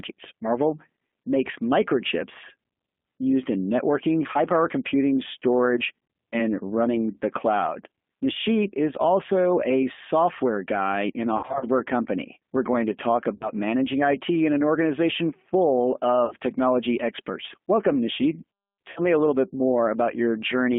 Marvell makes microchips used in networking, high power computing, storage, and running the cloud. Nishit is also a software guy in a hardware company. We're going to talk about managing IT in an organization full of technology experts. Welcome, Nishit. Tell me a little bit more about your journey